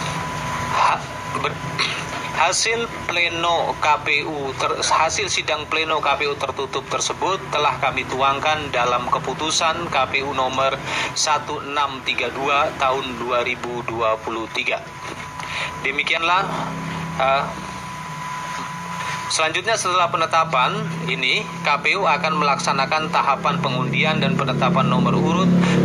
hasil pleno KPU ter, hasil sidang pleno KPU tertutup tersebut telah kami tuangkan dalam keputusan KPU nomor 1632 tahun 2023. Demikianlah uh, Selanjutnya setelah penetapan ini, KPU akan melaksanakan tahapan pengundian dan penetapan nomor urut